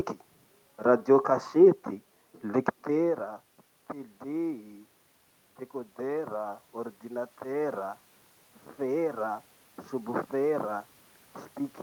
radio kasety, lekitera, tele, dekodera, ordinatera, fera, sobofera,